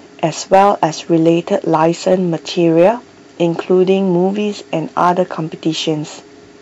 as well as related licensed material including movies and other competitions